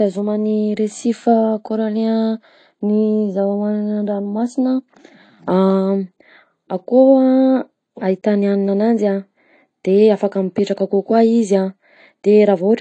itazoman'ny récifs coraliens ny zava-mananaina an-dranomasina, akao a ahitany hagnina ananjy a, de afaka mipetraka akao koa izy a, de raha vao ohatra